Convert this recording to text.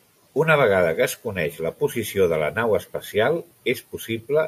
Una vegada que es coneix la posició de la nau espacial és possible